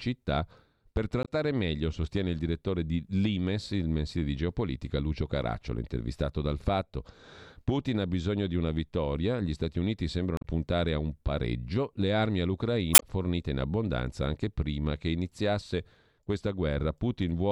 città per trattare meglio, sostiene il direttore di Limes, il mensile di geopolitica, Lucio Caracciolo, intervistato dal fatto, Putin ha bisogno di una vittoria, gli Stati Uniti sembrano puntare a un pareggio, le armi all'Ucraina fornite in abbondanza anche prima che iniziasse questa guerra. Putin